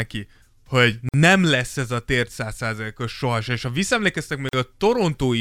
neki, hogy nem lesz ez a tért százszázalékos sohasem. És ha visszaemlékeztek még a Torontó